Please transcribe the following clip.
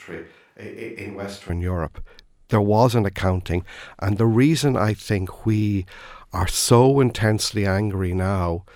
uh, in Western Europe there was an accounting. And the reason I think we are so intensely angry now